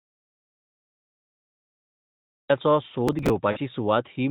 आशिल्ल्याचो सोद घेवपाची सुवात ही